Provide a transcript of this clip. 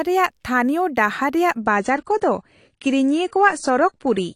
ᱨᱮᱭᱟᱜ ᱛᱷᱟᱱᱤᱭᱚ ᱰᱟᱦᱟᱨ ᱨᱮᱭᱟᱜ ᱵᱟᱡᱟᱨ ᱠᱚᱫᱚ ᱠᱤᱨᱤᱧᱤᱭᱟᱹ ᱠᱚᱣᱟᱜ ᱥᱚᱨᱚᱜᱽ ᱯᱩᱨᱤ ᱾